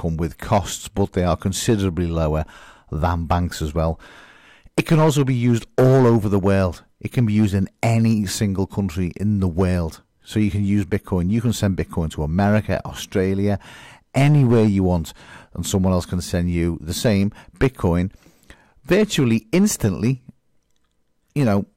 come with costs, but they are considerably lower than banks as well. It can also be used all over the world. It can be used in any single country in the world. So you can use Bitcoin. You can send Bitcoin to America, Australia, anywhere you want, and someone else can send you the same Bitcoin virtually instantly, you know,